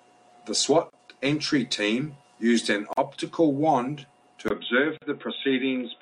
The S.W.A.T. entry team used an optical wand to observe the proceedings